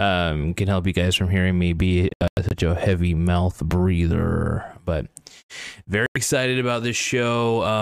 um, can help you guys from hearing me be uh, such a heavy mouth breather. But very excited about this show.